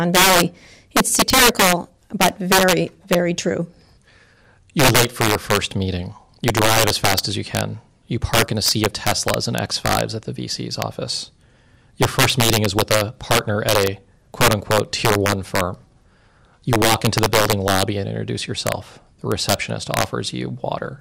Valley. It's satirical, but very, very true. You're late for your first meeting. You drive as fast as you can. You park in a sea of Teslas and X5s at the VC's office. Your first meeting is with a partner at a quote unquote tier one firm. You walk into the building lobby and introduce yourself. The receptionist offers you water.